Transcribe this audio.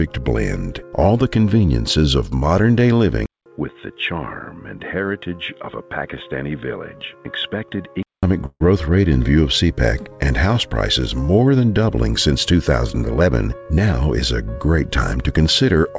blend, all the conveniences of modern day living with the charm and heritage of a Pakistani village. Expected economic growth rate in view of CPEC and house prices more than doubling since 2011, now is a great time to consider